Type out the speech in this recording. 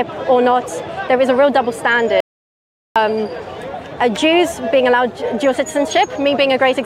or not. There is a real double standard um, uh, Jews being allowed dual citizenship, me being a great